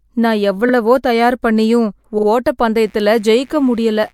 நான் எவ்வளவோ தயார் பண்ணியும் ஓட்டப்பந்தயத்தில ஜெயிக்க முடியல